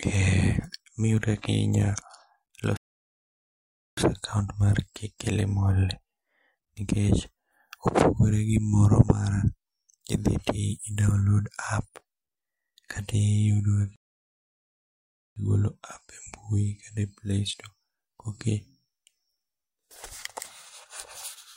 ee, iyud kaka inyalo loso akaont mar Kilimall nikech kopogore gi moro ma kidhi download app kata igolo app ee mbui kata playstore.